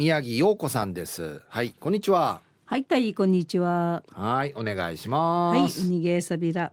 宮城陽子さんですはいこんにちははいたいこんにちははいお願いしますはいにげさびら